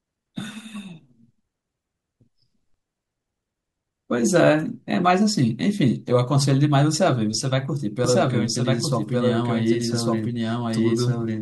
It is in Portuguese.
Pois é, é mais assim. Enfim, eu aconselho demais você a ver. Você vai curtir. Pelo que eu entendi de sua opinião aí sobre tudo,